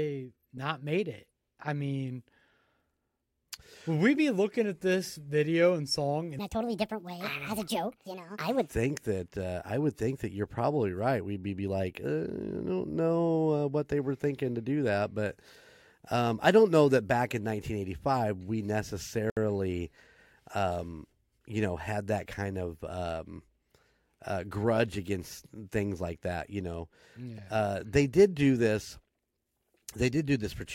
they not made it? I mean, would we be looking at this video and song in a totally different way uh, as a joke? You know, I would think that uh, I would think that you're probably right. We'd be, be like, uh, I don't know uh, what they were thinking to do that, but um, I don't know that back in 1985 we necessarily, um, you know, had that kind of. Um, uh, grudge against things like that, you know. Yeah. Uh, they did do this they did do this for